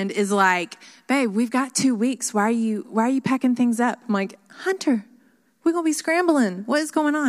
is like, babe, we've got two weeks. Why are you why are you packing things up? I'm like, Hunter, we're gonna be scrambling. What is going on?